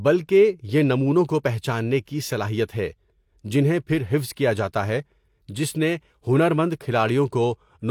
بلکہ، یہ نمونوں کو پہچاننے کی صلاحیت ہے، جنہیں پھر حفظ کیا جاتا ہے، جس نے ہنر مند کھلاڑیوں کو